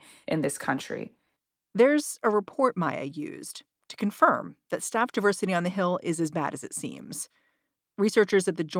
in this country. There's a report Maya used to confirm that staff diversity on the Hill is as bad as it seems. Researchers at the